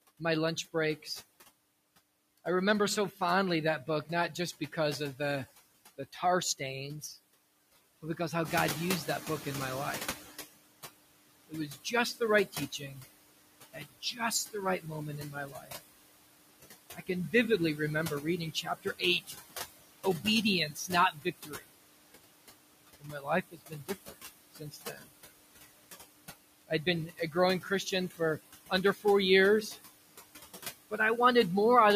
my lunch breaks. I remember so fondly that book, not just because of the, the tar stains, but because how God used that book in my life. It was just the right teaching at just the right moment in my life. I can vividly remember reading chapter 8 obedience, not victory. And my life has been different since then. I'd been a growing Christian for under four years, but I wanted more out